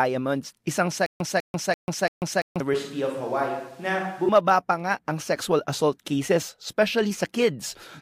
Diamonds, isang University of Hawaii, na bumaba pa nga ang sexual assault cases, especially sa kids,